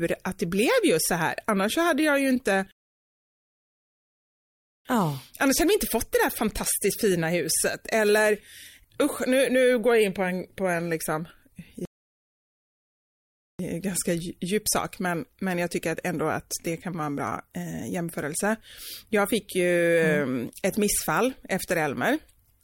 att det blev just så här, annars hade jag ju inte, oh. annars hade vi inte fått det där fantastiskt fina huset eller usch, nu, nu går jag in på en, på en liksom eh, ganska djup sak, men, men jag tycker att ändå att det kan vara en bra eh, jämförelse. Jag fick ju mm. Eh, ett missfall efter Elmer.